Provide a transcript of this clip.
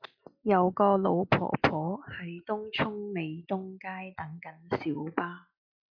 有個老婆婆喺東涌美東街等緊小巴